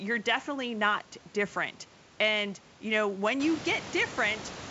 You're definitely not different. And, you know, when you get different,